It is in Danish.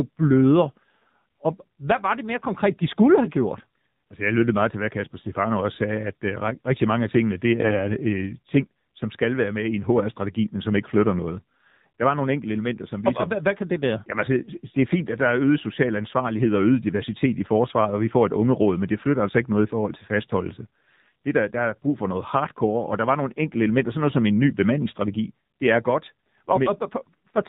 bløder? Og hvad var det mere konkret, de skulle have gjort? Altså, jeg lyttede meget til, hvad Kasper Stefano også sagde, at uh, rigtig mange af tingene, det er uh, ting, som skal være med i en HR-strategi, men som ikke flytter noget. Der var nogle enkelte elementer, som viser... Og, og hvad, hvad kan det være? Jamen, altså, det er fint, at der er øget social ansvarlighed og øget diversitet i forsvaret, og vi får et ungeråd, men det flytter altså ikke noget i forhold til fastholdelse. Det, der, der er brug for noget hardcore, og der var nogle enkelte elementer, sådan noget som en ny bemandingsstrategi, det er godt. Og, men... og, og for, fortæl